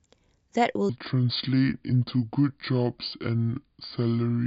that will translate into good jobs and salaries